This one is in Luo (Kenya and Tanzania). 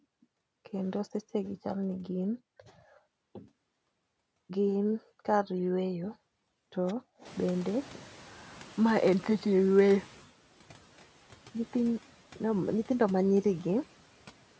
kendo seche gi aparo ni gin gin kar yweyo to bende ma en seche yweyo. Nyithindo manyirigi